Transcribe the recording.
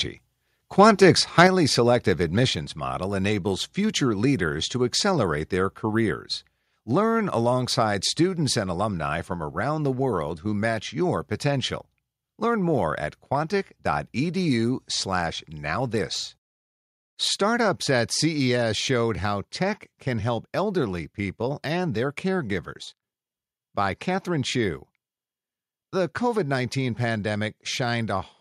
Quantic's highly selective admissions model enables future leaders to accelerate their careers. Learn alongside students and alumni from around the world who match your potential. Learn more at quantic.edu slash now this. Startups at CES showed how tech can help elderly people and their caregivers. By Catherine Shu. The COVID 19 pandemic shined a